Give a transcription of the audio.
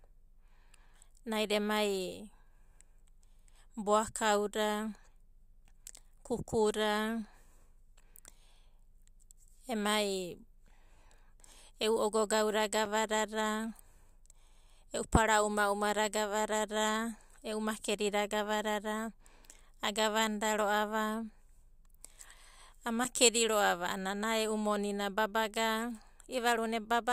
naida emai boakauda, kukuda, emai e'u agogauda gavadada, e'u parao uma uma da gavdada, e'u makedida gavadada, agavanda ro'ava. Amakedi ro'ava a'ana a'a e'u monina babaga, i'ivaruna babaga